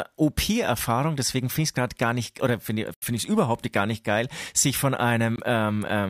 OP-Erfahrung. Deswegen finde ich es gerade gar nicht, oder finde ich es überhaupt gar nicht geil, sich von einem ähm, ähm,